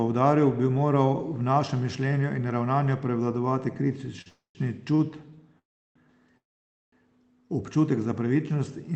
poudaril, bi moral v našem mišljenju in ravnanju prevladovati kritični čut, občutek za pravičnost